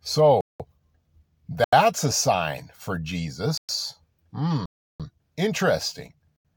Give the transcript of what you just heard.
So that's a sign for Jesus. Hmm, interesting.